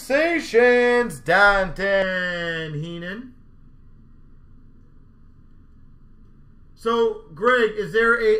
Sensations, Danton Heinen. So, Greg, is there a